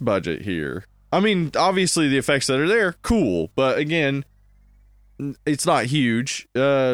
budget here. I mean, obviously the effects that are there, cool, but again, it's not huge. Uh,